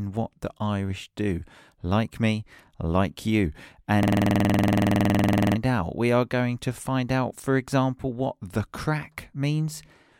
in what the Irish do, like me, like you. And out. We are going to find out, for example, what the craic means